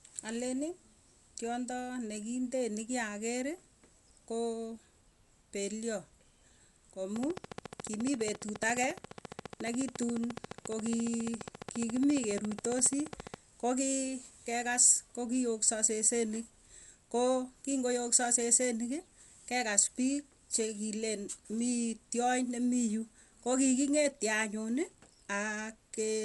Aleni tiondo nekinde nikiakeri, koo pelyoo. Komu kimii petut agee nekitun kokii kikimii kerutosi, kokii kekas kokioksa sesenik koo kongoyoksa seseniki, kekas piik che kilen mii tiony ne mii yuu. Kokiking'etie anyuni, ak